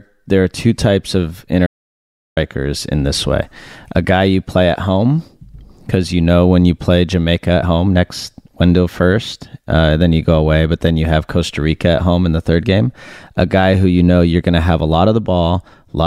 there are two types of international strikers in this way. A guy you play at home because you know when you play Jamaica at home next window first, uh, then you go away, but then you have Costa Rica at home in the third game. A guy who you know you're going to have a lot of the ball, a lot